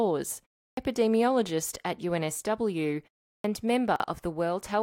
McLaws, epidemiologist at UNSW and member of the World Health